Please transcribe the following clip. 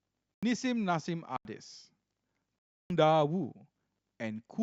Nissim Nassim Adis Da Wu and